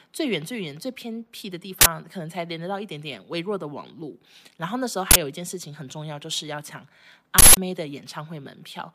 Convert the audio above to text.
最远最远最偏僻的地方，可能才连得到一点点微弱的网络。然后那时候还有一件事情很重要，就是要抢阿妹的演唱会门票。